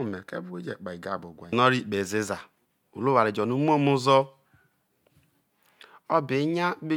mome keve whe je kpalgabo gwa no rro ikpe ezeza a ro oware jo̱ no̱ umu ome ozo o̱ be̱ nya kpoho